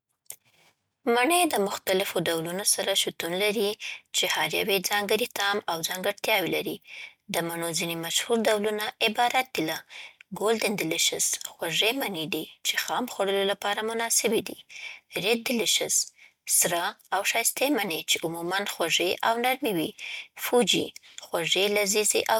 مڼې د مختلفو ډولونو سره شتون لري، چې هر یو یې ځانګړی طعم او ځانګړتیاوې لري. د مڼو ځینې مشهور ډولونه عبارت دي له: ګلډن ډیلیشس: خوږې مڼې دی چې خام خوړلو لپاره مناسبې دي. ریډ ډیلیشس: سره او ښایسته مڼې چې عموماً خوږې او نرمې وي، فوجي: خوږې، لذیذې او